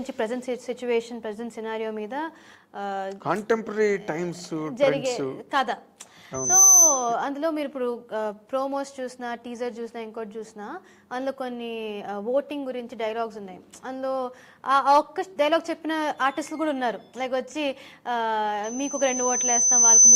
present situation present scenario మీద contemporary times జరిగే కథ సో అందులో మీరు ఇప్పుడు ప్రోమోస్ చూసినా టీజర్ చూసినా ఇంకోటి చూసినా అందులో కొన్ని ఓటింగ్ గురించి డైలాగ్స్ ఉన్నాయి అందులో ఆ ఒక్క డైలాగ్ చెప్పిన ఆర్టిస్టులు కూడా ఉన్నారు లైక్ వచ్చి మీకు ఒక రెండు ఓట్లు వేస్తాం వాళ్ళకి మూడు